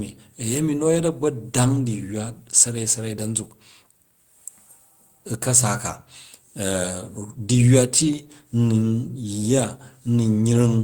a̱yemi nu a̱ yet a̱gba̱dang du̱yywa sarai sarai dan zuk u̱ ka̱sa ka, du̱yywa ti nnu yya n nun yring